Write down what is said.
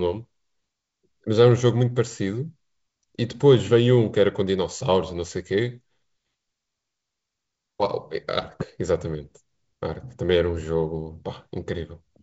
nome, mas era um jogo muito parecido E depois veio um que era com dinossauros, não sei o quê. Uau, é Ark, exatamente. Ark também era um jogo, pá, incrível.